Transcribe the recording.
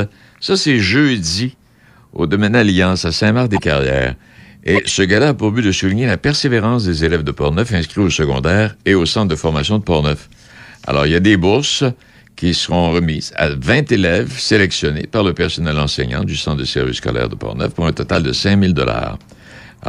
Ça, c'est jeudi, au domaine Alliance, à Saint-Marc-des-Carrières. Et ce gala a pour but de souligner la persévérance des élèves de Portneuf inscrits au secondaire et au centre de formation de Portneuf. Alors, il y a des bourses qui seront remises à 20 élèves sélectionnés par le personnel enseignant du centre de service scolaire de Portneuf pour un total de 5 000 Alors,